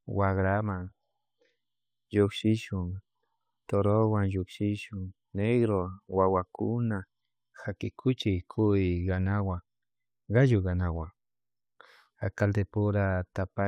wakraman llukshishun torowan llukshishun negrowan wawakuna jakikuchik kuy ganawan gallo ganawan alcalde pura tapashpa